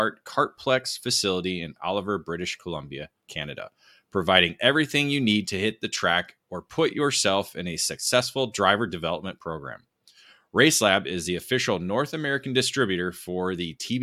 art Kartplex facility in Oliver, British Columbia, Canada, providing everything you need to hit the track or put yourself in a successful driver development program. RaceLab is the official North American distributor for the TB